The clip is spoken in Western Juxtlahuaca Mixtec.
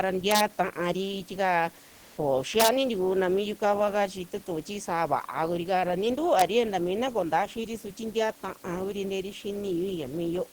ra ntiaa ta'ari, tika koo xiaani ntikuna mi yu'ukava kaa chi ta tuu ti sa'aa va'a kurikara ni ntuvaari ta mina koo ntaa xiiri su ti ntiaa ta'a uri teeri xiniyu ya mi yo'o.